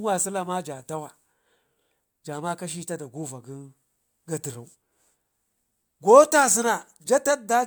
wasula ma jadawa jamaka shita da guua gənga ɗerau go tasena kawai ja tad daja